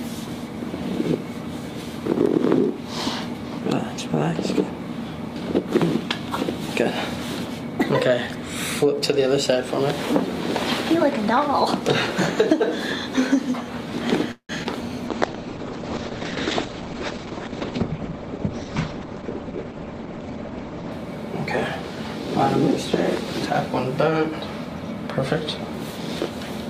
Relax, relax. Good. Good. Okay. Flip to the other side for me. I feel like a doll. okay. Bottom looks straight. Tap one bent. Perfect.